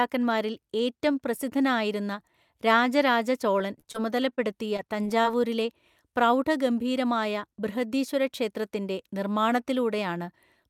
രാജാക്കന്മാരില്‍ ഏറ്റം പ്രസിദ്ധനായിരുന്ന രാജരാജ ചോളൻ ചുമതലപ്പെടുത്തിയ തഞ്ചാവൂരിലെ പ്രൗഢഗംഭീരമായ ബൃഹദീശ്വര ക്ഷേത്രത്തിന്‍റെ നിർമ്മാണത്തിലൂടെയാണ്